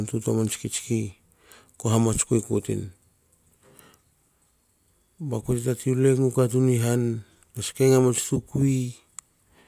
tutua man tskitski kui ku tin bakute tati luemu katun i han ske naga mats tukui.